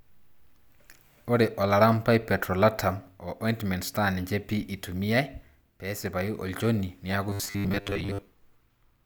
Ore olarambai Petrolatum o ointments naa ninche pii itumiyae pesipayu olchoni niaku sii metoyio.